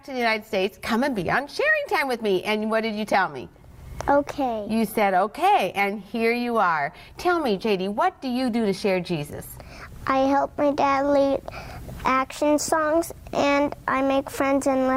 to the United States, come and be on sharing time with me. And what did you tell me? Okay. You said, okay. And here you are. Tell me, JD, what do you do to share Jesus? I help my dad lead action songs, and I make friends and